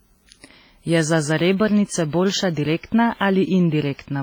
Je za zarebrnice boljša direktna ali indirektna